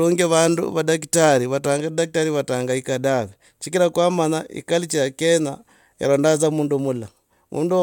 atunge vandu vadaktari. Vadaktari vatahangaika dave chigira kwamanya culture ya kenya eronda dza